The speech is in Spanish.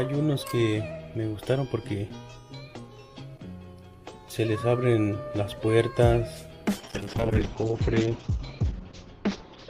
unos que me gustaron porque se les abren las puertas, se les abre el cofre y